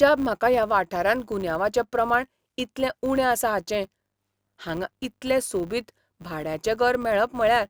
अजाप म्हाका ह्या वाठारांत गुन्यांवाचें प्रमाण इतलें उणें आसा हाचें ! हांगा इतलें सोबीत भाड्याचें घर मेळप म्हळ्यार